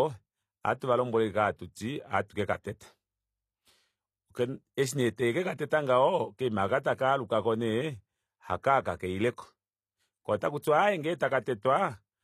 ohatu valombwele ashike hatuti ohatu kekateta eshi nee tekekateta ngaho okaima aka takaalukako nee hakaka kaileko koo otakutiwa aaye ngenge taka tetwa